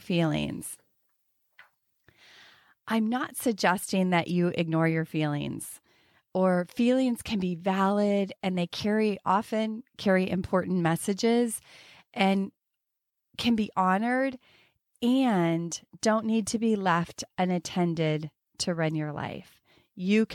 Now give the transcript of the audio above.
feelings. I'm not suggesting that you ignore your feelings or feelings can be valid and they carry often carry important messages and can be honored and don't need to be left unattended to run your life. You